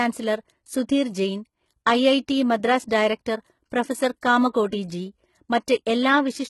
chancellor Sudhir Jain, IIT Madras director professor Kamakoti ji, മറ്റ് എല്ലാ